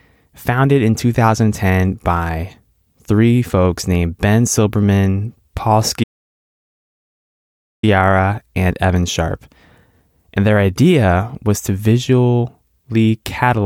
founded in 2010 by three folks named Ben Silbermann, Paul Sciarra, and Evan Sharp. And their idea was to visually catalog